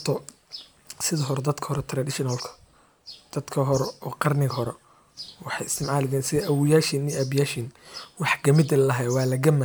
sidi dadki hore oo qarniga hore waxaay isticmaali jireen wax gamid ladahoo